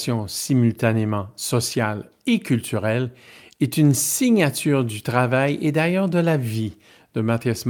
simultanément sociale et culturelle est une signature du travail et d'ailleurs de la vie de Matthias